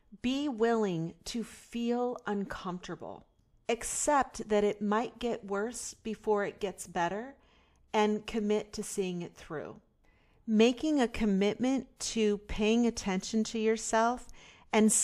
Be willing to feel uncomfortable. Accept that it might get worse before it gets better and commit to seeing it through. Making a commitment to paying attention to yourself and